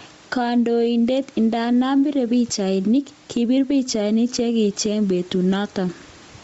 Konetidet idadan bire pichainik ,kibir pichainik chekiicheken betunoton